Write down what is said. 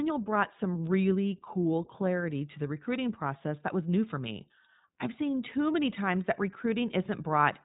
brought some really cool clarity to the recruiting process that was new for me. I've seen too many times that recruiting isn't brought